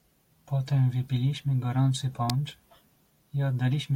"Potem wypiliśmy gorący poncz i oddaliśmy